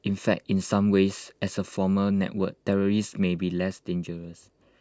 in fact in some ways as A formal network terrorists may be less dangerous